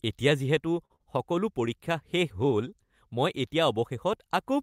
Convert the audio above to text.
এতিয়া যিহেতু সকলো পৰীক্ষা শেষ হ’ল মই এতিয়া অৱশেষত আকৌ